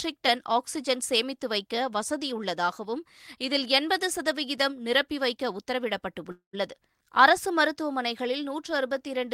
matric ton oxygen சேமித்து வைக்க வசதியுள்ளதாகவும் இதில் எண்பது சதவிகிதம் நிரப்பி வைக்க உத்தரவிடப்பட்டுள்ளது அரசு மருத்துவமனைகளில் நூற்று அறுபத்தி இரண்டு